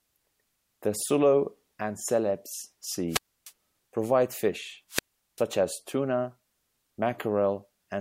The Sulu and Celebes Seas provide fish such as tuna, mackerel, and